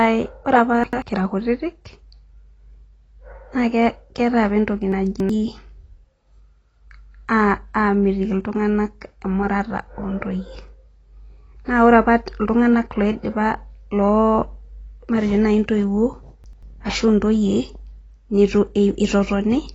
ore apa kira kutiti, naa keetae apa entoki naji aamitiki iltung'anak emurata oo ntoyie. Naa ore apa iltung'anak matejo ntoyie neitu eitotoni